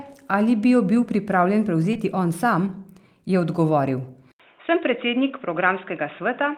ali bi jo bil pripravljen prevzeti on sam, je odgovoril: 'Sem predsednik programskega sveta